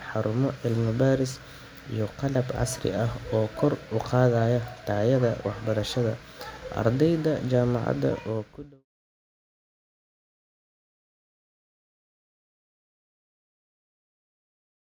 xarumo cilmi-baaris, iyo qalab casri ah oo kor u qaadaya tayada waxbarashada. Ardayda jaamacadda oo ku dhow toban kun waxay ka kala yimaadaan gobollo kala duwan oo dalka ah.